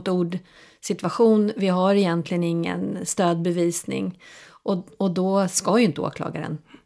ord situation. Vi har egentligen ingen stödbevisning och, och då ska ju inte åklagaren